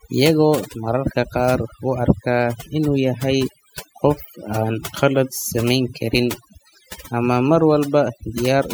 iyagoo mararka qaar u arka inuu yahay qof aan qalad samayn karin ama mar walba diyaar u